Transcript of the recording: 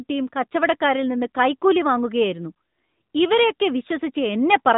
team കച്ചവടക്കാരിൽ നിന്ന് കൈക്കൂലി വാങ്ങുകയായിരുന്നു; ഇവരെയൊക്കെ വിശ്വസിച്ച എന്നെ